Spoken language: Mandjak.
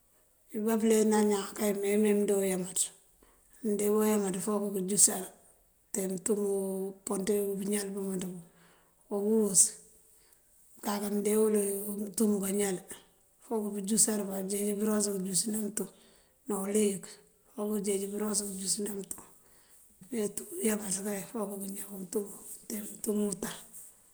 këëmbá pëlena iñaan kay nëëme ná mëënde uyámaţ. Mëënde uyámaţ, fok këënjúsar. Këënte muntúmú pëënţí pëëñáal pëëmëënţ pun. Uwus mëënkaka deewul, mëënrum káñáal. fok këënjúsar ba, këënjeej bëëros këënjúsëná mëëntum. Ná uliyëk, fok këënjeej bëëros këënjúsëná mëëntum. Abetu uyámaţ kay fok këëñáw mëëntum, këënte mëëntum wëtan.